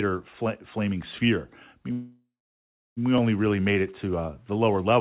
later Fl Flaming Sphere. I mean, we only really made it to uh, the lower